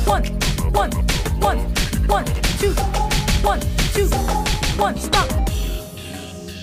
one, one, one, one, two, one, two, one, stop.